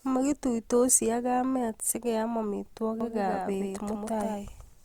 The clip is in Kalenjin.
Makituisoti ak kamet sikeam amitwogikap bet mutai.